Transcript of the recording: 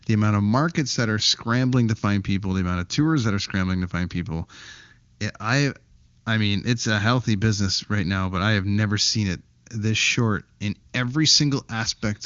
the amount of markets that are scrambling to find people, the amount of tours that are scrambling to find people. It, I, I mean, it's a healthy business right now, but I have never seen it this short in every single aspect